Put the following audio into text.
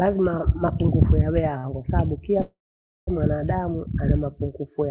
lazima mapungufu yawe yaango. Sabu kiya mwanadamu anamapungufu